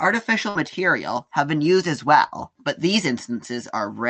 artificial material have been used as well, but these instances are